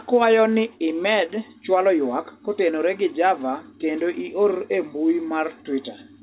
akwayo ni imed chwalo ywak kotenore gi Java kendo ior e mbui mar twita